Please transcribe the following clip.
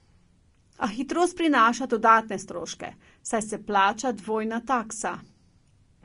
A hitrost prinaša dodatne stroške, saj se plača dvojna taksa.